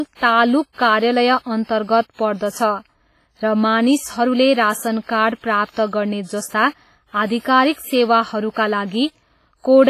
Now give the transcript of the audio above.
तालुक कार्यालयअन्तर्गत पर्दछ र मानिसहरूले रासन कार्ड प्राप्त गर्ने जस्ता आधिकारिक सेवाहरूका लागि